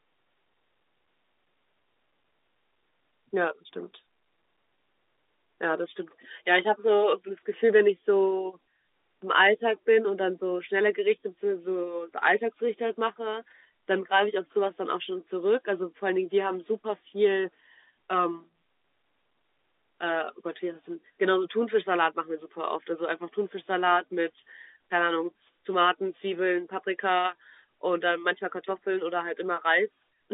ja, stimmt. Ja, das stimmt. Ja, ich habe so das Gefühl, wenn ich so im Alltag bin und dann so schnelle Gerichte, beziehungsweise so, so Alltagsgerichte halt mache, dann greife ich auf sowas dann auch schon zurück. Also vor allen Dingen, wir haben super viel, ähm, äh, oh Gott, wie heißt das denn? Genau, so Thunfischsalat machen wir super oft. Also einfach Thunfischsalat mit, keine Ahnung, Tomaten, Zwiebeln, Paprika und dann manchmal Kartoffeln oder halt immer Reis,